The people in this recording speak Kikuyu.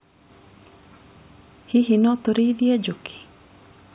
Hihi no tũrĩithie njũkĩ.